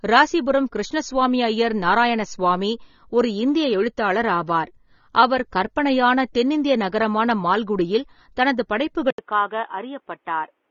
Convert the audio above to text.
ராசிபுரம் கிருஷ்ணசுவாமி ஐயர் நாராயணசுவாமி ஒரு இந்திய எழுத்தாளர் ஆவார், அவர் கற்பனையான தென்னிந்திய நகரமான மால்குடியில் தனது படைப்புகளுக்காக அறியப்பட்டார்.